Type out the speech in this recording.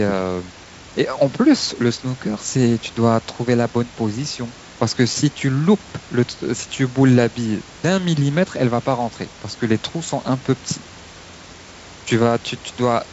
euh, et en plus, le snooker, c'est tu dois trouver la bonne position parce que si tu loupes le, t- si tu boules la bille d'un millimètre, elle va pas rentrer parce que les trous sont un peu petits. Tu vas, tu, tu dois